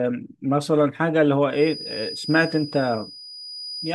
مثلا حاجه اللي هو ايه آه، سمعت انت